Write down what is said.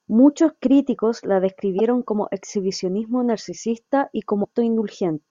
Muchos críticos, la describieron como "exhibicionismo narcisista" y como auto-indulgente.